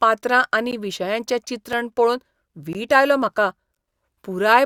पात्रां आनी विशयांचें चित्रण पळोवन वीट आयलो म्हाका. पुरायपणान